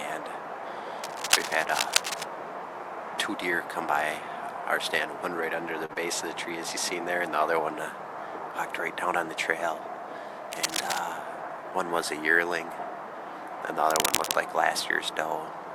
and we've had uh, two deer come by our stand, one right under the base of the tree, as you've seen there, and the other one uh, hocked right down on the trail. And uh, one was a yearling, and the other one looked like last year's doe.